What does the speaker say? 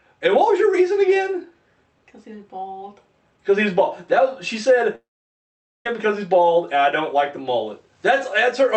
And what was your reason again? Because he's bald. Because he's bald. That she said, him because he's bald, and I don't like the mullet. That's that's her